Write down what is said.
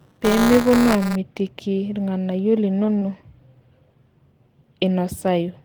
pee mepuonu aamitiki ilnganayio linono. inosayu.